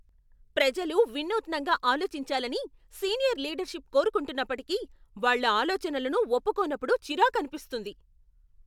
ప్రజలు వినూత్నంగా ఆలోచించాలని సీనియర్ లీడర్షిప్ కోరుకుంటున్నప్పటికీ, వాళ్ళ ఆలోచనలను ఒప్పుకోనప్పుడు చిరాకనిపిస్తుంది.